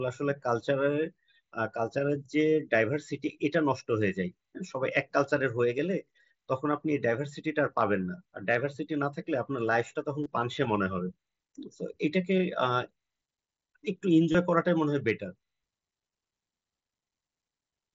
আসলে কালচারের কালচারের যে ডাইভার্সিটি এটা নষ্ট হয়ে যায় সবাই এক কালচারের হয়ে গেলে তখন আপনি এই ডাইভার্সিটিটা আর পাবেন না আর ডাইভার্সিটি না থাকলে আপনার লাইফটা তখন পানসে মনে হবে তো এটাকে আহ, একটু এনজয় করাটাই মনে হয় বেটার